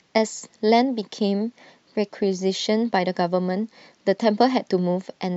as land became requisitioned by the government the temple had to move and